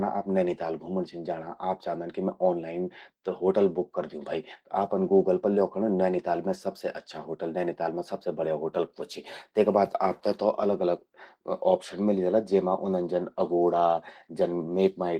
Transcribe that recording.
आप नैनीताल घूमण छिन जाणा। आप चांदन कि मैं ऑनलाइन होटल बुक कर द्यूं भई। आपन गूगल पर ल्योखण नैनीताल मैं सबसे अच्छा होटल, नैनीताल मां सबसे बढ्या होटल क्वो चि। तेका बाद आपते तो अलग अलग ऑप्शन मिलि जाला, जेमा उंदन जन अगोड़ा, जन मेक माई